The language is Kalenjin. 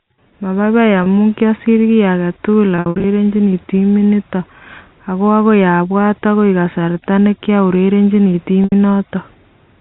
Maapaipai amau kiasir ki age tugul aurerenchini timit nit, ak akoi apwat akoi kasartanekiaurerenchini timit notok